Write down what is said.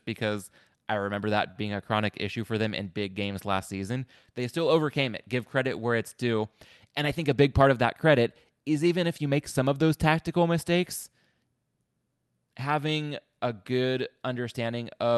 because I remember that being a chronic issue for them in big games last season. They still overcame it. Give credit where it's due. And I think a big part of that credit is even if you make some of those tactical mistakes, having a good understanding